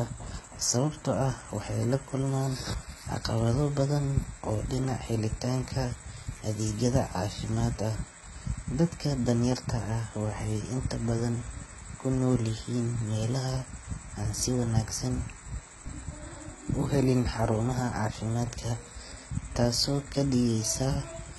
sababtoo ah waxay la kulmaan caqabado badan oo dhinaca helitaanka adeegyada caafimaad ah. Dadka danyarta ah waxay inta badan ku nool yihiin meelaha aan si wanaagsan u helin xarumaha caafimaadka, taasoo ka dhigeysa